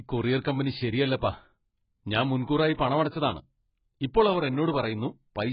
Courier company ശരിയല്ലപ്പാ. ഞാൻ മുൻകൂറായി പണമടച്ചതാണ്. ഇപ്പോൾ അവർ എന്നോട് പറയുന്നു പൈസ